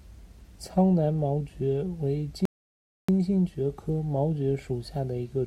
苍南毛蕨为金星蕨科毛蕨属下的一个